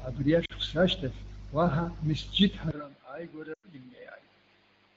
абри ашықәс ашьҭахь, уаҳа Месџьид Ҳарам ааигәара имнеиааит.